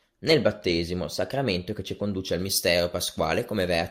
Nel battesimo, sacramento che ci conduce al mistero pasquale come vertice